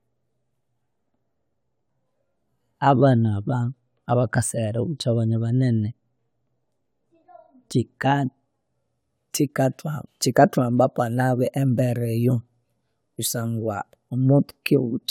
Abana aba abakasagha eributha abana banene kyika kyikathwamba kwanabi embere eyo kusangwa nimuthikibutha